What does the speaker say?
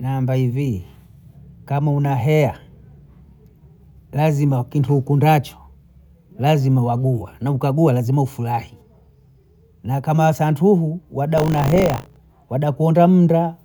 Nawamba hivi kama una heya lazima kintu ukundacho lazima uhague na ukagua lazima ufurahi, na kama santuhu wada una heya wada kuonda mnda